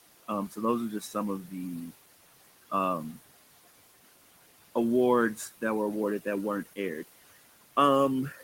Um, so those are just some of the um, awards that were awarded that weren't aired. Um,